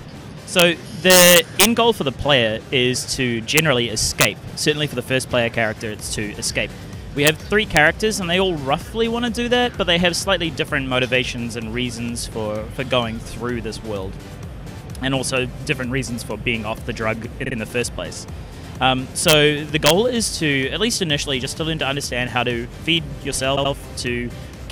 So the end goal for the player is to generally escape. Certainly for the first player character, it's to escape. We have three characters, and they all roughly want to do that, but they have slightly different motivations and reasons for, for going through this world, and also different reasons for being off the drug in the first place. Um, so the goal is to, at least initially, just to learn to understand how to feed yourself, to